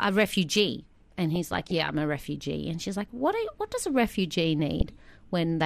a refugee? And he's like, Yeah, I'm a refugee. And she's like, What, what does a refugee need when they